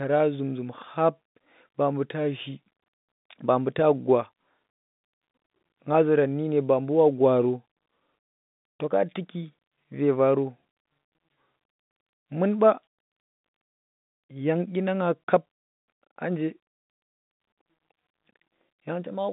zum- zum khab ba buu tashi babuu ta gwa nga zuran nu dyine ba buv wa gwaro tuka tukki ve varo munba yang dyina kap anje yang chema